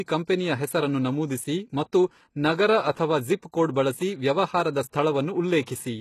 ಕಂಪನಿಯ ಹೆಸರನ್ನು ನಮೂದಿಸಿ ಮತ್ತು ನಗರ ಅಥವಾ ಝಿಪ್ ಕೊಡ್ ಬಳಸಿ ವ್ಯವಹಾರದ ಸ್ಥಳವನ್ನು ಉಲ್ಲೇಖಿಸಿ.